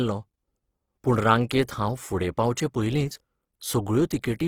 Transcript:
गेल्लों, पूण रांकेंत हांव फुडें पावचे पयलींच सगळ्यो तिकेटी